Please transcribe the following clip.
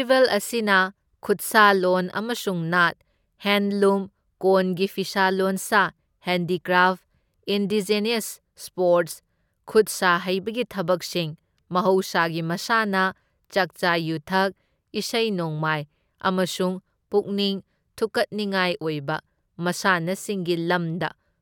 ꯑꯁꯤꯅ ꯈꯨꯠꯁꯥꯂꯣꯟ ꯑꯃꯁꯨꯡ ꯅꯥꯠ, ꯍꯦꯟꯗꯂꯨꯝ, ꯀꯣꯟꯒꯤ ꯐꯤꯁꯥ ꯂꯣꯟꯁꯥ, ꯍꯦꯟꯗꯤꯀ꯭ꯔꯥꯐ, ꯏꯟꯗꯤꯖꯦꯅꯁ ꯁ꯭ꯄꯣꯔꯇꯁ, ꯈꯨꯠꯁꯥ ꯍꯩꯕꯒꯤ ꯊꯕꯛꯁꯤꯡ, ꯃꯍꯧꯁꯥꯒꯤ ꯃꯁꯥꯅ, ꯆꯥꯛꯆꯥ ꯌꯨꯊꯛ, ꯏꯁꯩ ꯅꯣꯡꯃꯥꯏ ꯑꯃꯁꯨꯡ ꯄꯨꯛꯅꯤꯡ ꯊꯨꯛꯀꯠꯅꯤꯉꯥꯏ ꯑꯣꯏꯕ ꯃꯁꯥꯟꯅꯁꯤꯡꯒꯤ ꯂꯝꯗ